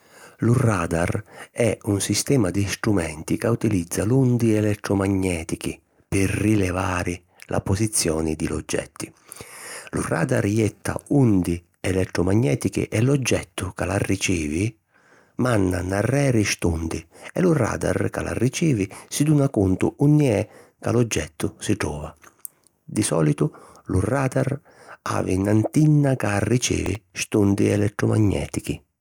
Lu radar è un sistema di strumenti ca utilizza l'undi elettromagnètichi pi rilevari la posizioni di l'oggetti. Lu radar jetta undi elettromagnètichi e l'oggettu ca l'arricivi, manna nnarreri st'undi e lu radar ca l'arricivi si duna cuntu unni è ca l'oggettu si trova. Di sòlitu lu radar havi na ntinna ca arricivi st'undi elettromagnètichi.